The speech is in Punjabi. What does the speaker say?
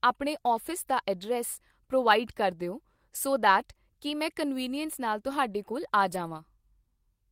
ਆਪਣੇ ਔਫ਼ਿਸ ਦਾ ਐਡਰੈਸ ਪ੍ਰੋਵਾਇਡ ਕਰ ਦਿਓ ਸੋ ਦੈਟ ਕਿ ਮੈਂ ਕਨਵੀਨੀਅਸ ਨਾਲ਼ ਤੁਹਾਡੇ ਕੋਲ ਆ ਜਾਵਾ